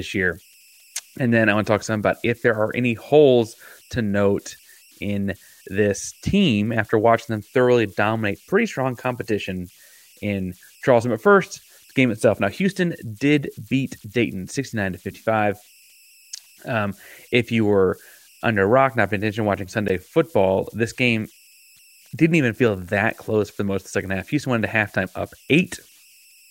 this year. And then I want to talk some about if there are any holes to note in this team after watching them thoroughly dominate pretty strong competition in Charleston. But first, the game itself. Now, Houston did beat Dayton 69 to 55. Um, if you were under rock, not paying attention, watching Sunday football, this game didn't even feel that close for the most of the second half. Houston went into halftime up eight